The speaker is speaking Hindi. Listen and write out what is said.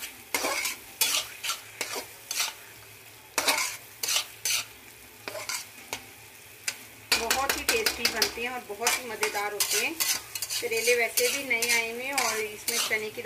टेस्टी बनते हैं और बहुत ही मज़ेदार होते हैं करेले वैसे भी नए आए हुए और इसमें चने की